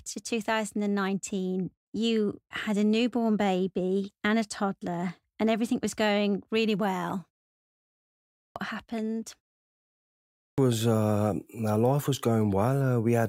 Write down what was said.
to 2019. You had a newborn baby and a toddler, and everything was going really well. what happened? was uh, life was going well. Uh, we had